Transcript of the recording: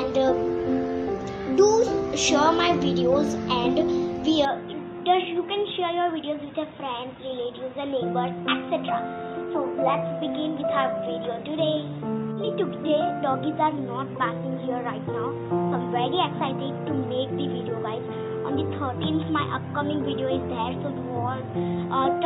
and uh, do share my videos Thus, you can share your videos with your friends, relatives, and neighbors, etc. So, let's begin with our video today. Today, doggies are not back in here right now, so I'm very excited to make the video, guys. On the 13th, my upcoming video is there, so you all uh,